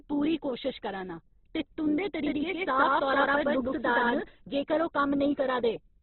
पूरी कोशश करा ना आं, ते तुं'दे तरीके साफ तौरा पर नुक्सदार न जेकर ओह् कम्म नेईं करा दे ।